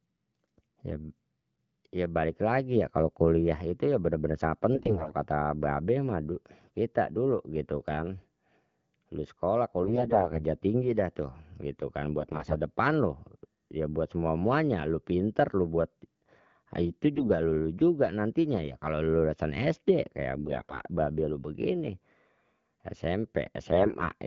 Ya ya balik lagi ya kalau kuliah itu ya benar benar sangat penting kalau kata babeh mah du kita dulu gitu kan, lu sekolah kuliah dah kerja tinggi dah tuh gitu kan buat masa depan lu ya buat semua muanya lu pintar lu buat itu juga lu lu juga nantinya ya kalau lu lulusan SD kayak bapak babe lu begini, SMP SMA ya